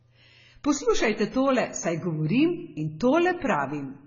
Poslušajte tole, saj govorim, in tole pravim.